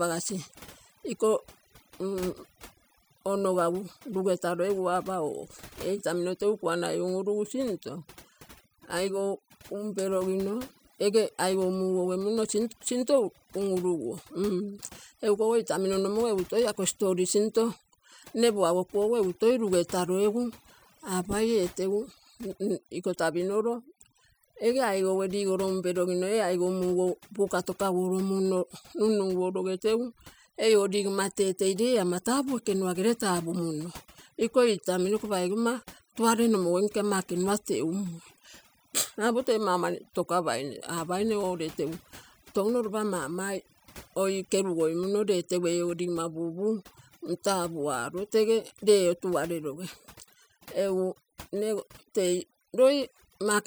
apagasi iko mm onkagu lugetalo egu apa oo. Ee itamino tegu kuanai unurugu sinto, aikou um pelogino ege aikou mugouge munno sinto unuruguo egu ikogo itamino nomoge egu toi ake story sinto mm nne puagognu egu toi lugetalo apai ee tegu iko tapinolo iko tapinilo ege aikouge ligolo um pelogino ee aikou mugou buka togaguolo munno nunuguologe tegu eiogo ligonma tetei re ama tapuu ekenua gere tapumuno iko itamino iko paiganma tuare nomogenge ama ekenua teumoi apo toi mau mani togapai apaine ree tegu touno lopa mamai oi kerugoimuno ree tegu eicogo ilonma pupu tapualo tege otugareieree. Tgu nne tei loi market